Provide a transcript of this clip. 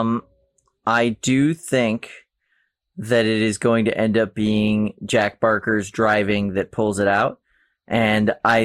I do think that it is going to end up being Jack Barker's driving that pulls it out, and I